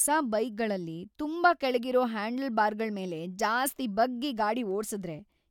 ಬೈಕ್ಗಳಲ್ಲಿ ತುಂಬಾ ಕೆಳ್ಗಿರೋ ಹ್ಯಾಂಡಲ್ಬಾರ್ಗಳ್ಮೇಲೆ ಜಾಸ್ತಿ ಬಗ್ಗಿ ಗಾಡಿ ಓಡ್ಸುದ್ರೆ